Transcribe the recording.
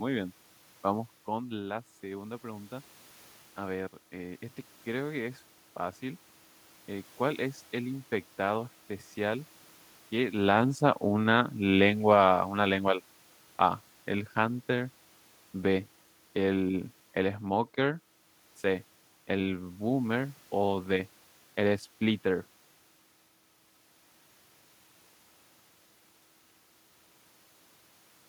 muy bien. Vamos con la segunda pregunta. A ver, eh, este creo que es fácil. Eh, ¿cuál es el infectado especial? que lanza una lengua, una lengua al- A. El Hunter. B. El, el Smoker. C. El Boomer. O D. El Splitter.